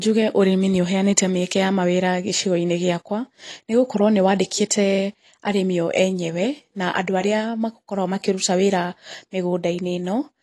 njuge ũrĩmi nĩ ũheanĩte mĩeke ya mawĩra gĩcigo-inĩ gĩakwa, nĩ gũkoro nĩ wandĩkĩte arĩmi o enyewe na andũ arĩa makoragwo makĩruta wĩra mĩgunda-inĩ ĩno,